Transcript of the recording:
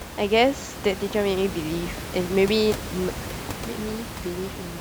I guess that teacher made me believe and maybe no made me believe in